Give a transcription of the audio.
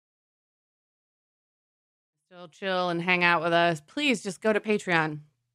if you like this kind of stuff and you want to still chill and hang out with us, please just go to Patreon,